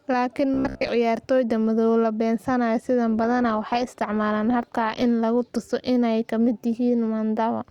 Laakiin markii ciyaartoyda madow la beegsanayo sidaan, badanaa waxay isticmaalaan habka ah in lagu tuso inay la mid yihiin mandhawa.